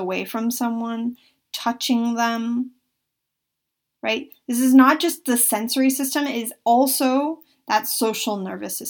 away from someone, touching them, right? This is not just the sensory system, it is also that social nervous